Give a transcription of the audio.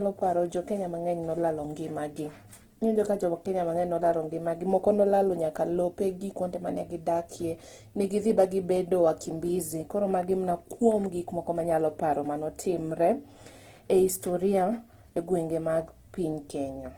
paro, jokenya mangeny nolalo ngimagi, iwinjo ka jokenya mangeny nolalo ngimagi, moko nolalo nyaka lopegi kuonde ma gidakie ne gidhi ma gibedo wakimbizi, koro magi mana kuom gik moko manyalo paro mane otimre e historia e gwenge mar piny Kenya